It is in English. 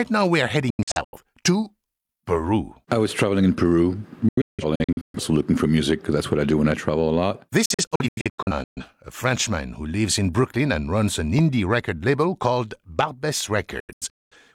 now, we are heading south to Peru. I was traveling in Peru, really traveling, also looking for music, that's what I do when I travel a lot. This is Olivier Conan, a Frenchman who lives in Brooklyn and runs an indie record label called Barbes Records.